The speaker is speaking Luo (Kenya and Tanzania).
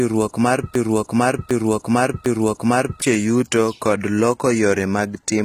weche yuto, kod loko yore mag tim